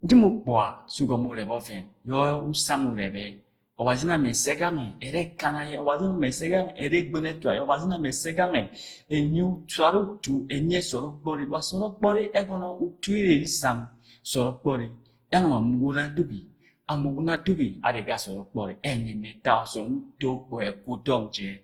nyi mọ ukpuga sẹ ugọm urẹbẹ ọvẹn yẹ usang urẹbẹ obazib ina mẹ ẹssẹ gangẹ ẹrẹ ẹkana yẹ, ọbazi ina mẹ ẹssẹ gangẹ ere egbino ẹtu ayọ, ọbazi ina mẹ ẹssẹ gange ẹrẹ ẹnyiẹ ọsara utu sọọd ọkpọri, wa sọọd ọkpọri ẹgọnọ utu yẹ Ire iri Isang, sọọd ọkpọri yẹ anung ama uwuno adu gi ama uwuno adugi arre ga sọọd ọkpọri ẹnẹp ni ẹta ọsọm wu uto ukpuga ẹgwu dọng je,